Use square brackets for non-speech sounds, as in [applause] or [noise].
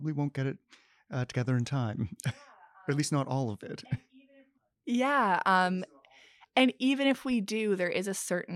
won't get it uh, together in time [laughs] or at least um, not all of it yeah. Um, and even if we do, there is a certain,